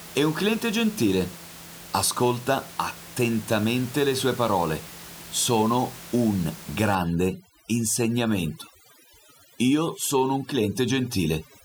È un cliente gentile. Ascolta attentamente le sue parole. Sono un grande insegnamento. Io sono un cliente gentile.